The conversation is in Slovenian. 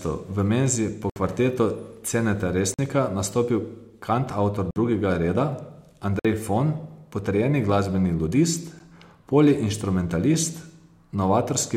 v Menzi, po kvartetu Ceneta Resnika nastopil kantavtor drugega reda, Andrej Fon, potrjeni glasbeni ludist, poliinštrumentalist, novatorski